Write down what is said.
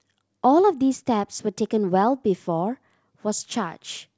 all of these steps were taken well before was charge